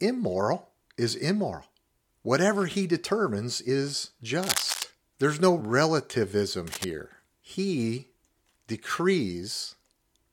immoral is immoral. Whatever he determines is just. There's no relativism here. He decrees